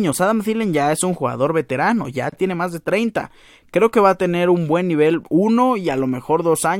años. Adam Thielen ya es un jugador veterano, ya tiene más de 30. Creo que va a tener un buen nivel uno y a lo mejor dos